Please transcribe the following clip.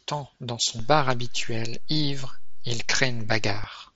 temps dans son bar habituel, ivre, il crée une bagarre.